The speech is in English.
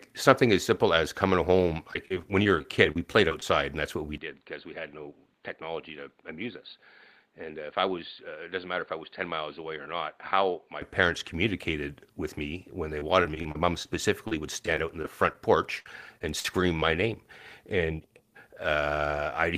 something as simple as coming home, like if, when you're a kid, we played outside, and that's what we did because we had no technology to amuse us. And uh, if I was, uh, it doesn't matter if I was 10 miles away or not, how my parents communicated with me when they wanted me, my mom specifically would stand out in the front porch and scream my name. And uh, I'd